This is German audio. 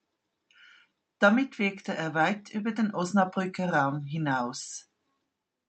Damit wirkte er weit über den Osnabrücker Raum hinaus.